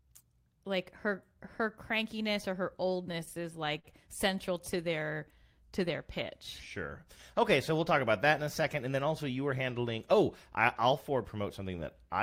like her her crankiness or her oldness is like central to their to their pitch. Sure. Okay, so we'll talk about that in a second, and then also you were handling. Oh, I, will forward promote something that I